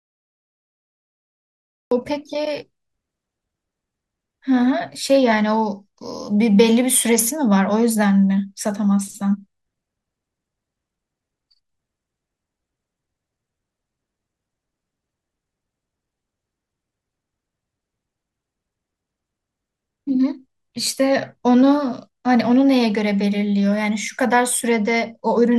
O peki Hı hı. Şey yani o o bir belli bir süresi mi var? O yüzden mi satamazsan? Hı hı. İşte onu hani onu neye göre belirliyor? Yani şu kadar sürede o ürünün